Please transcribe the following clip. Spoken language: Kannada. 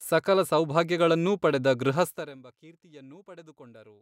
ಸಕಲ ಸೌಭಾಗ್ಯಗಳನ್ನೂ ಪಡೆದ ಗೃಹಸ್ಥರೆಂಬ ಕೀರ್ತಿಯನ್ನೂ ಪಡೆದುಕೊಂಡರು